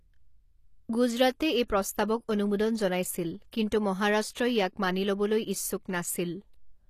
গুজৰাটে এই প্ৰস্তাৱক অনুমোদন জনাইছিল কিন্তু মহাৰাষ্ট্ৰই ইয়াক মানি লবলৈ ইচ্ছুক নাছিল।